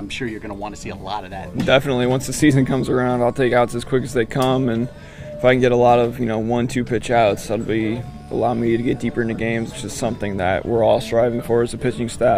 I'm sure you're going to want to see a lot of that. Definitely. Once the season comes around, I'll take outs as quick as they come, and if I can get a lot of you know one two pitch outs, that'll be allow me to get deeper into games, which is something that we're all striving for as a pitching staff